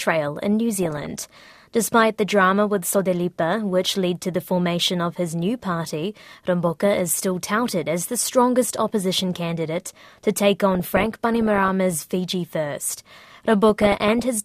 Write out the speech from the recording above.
trail in New Zealand. Despite the drama with SODELPA, which led to the formation of his new party, Rabuka is still touted as the strongest opposition candidate to take on Frank Bainimarama's Fiji First. Rabuka and his